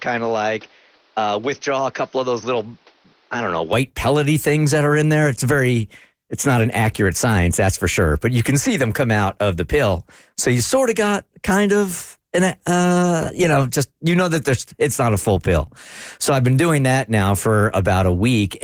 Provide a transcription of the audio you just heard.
kind of like uh, withdraw a couple of those little, I don't know, white pellety things that are in there. It's very, it's not an accurate science, that's for sure, but you can see them come out of the pill. So you sort of got kind of and uh, you know, just you know that there's it's not a full pill. So I've been doing that now for about a week,